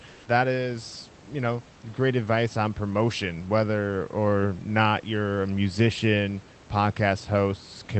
That is, you know, great advice on promotion, whether or not you're a musician, podcast host,